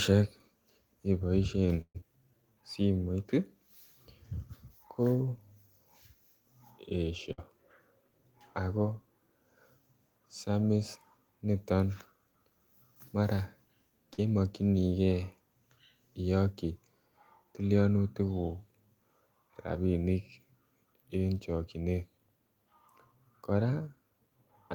iboisien simoit ii ko esha ako samis nitoon mara kemakyigei iyakyii tilianutiik guug rapinik eng chakyineet kora